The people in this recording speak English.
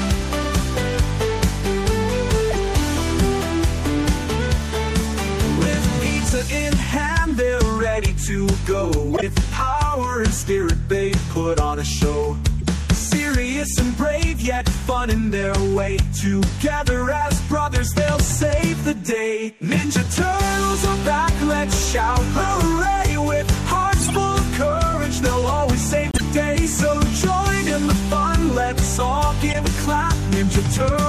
ready to go With power and spirit they put on a show Serious and brave yet fun in their way Together as brothers they'll save the day Ninja Turtles are back, let's shout hooray With hearts full of courage they'll always save the day So join in the fun, let's all give a clap Ninja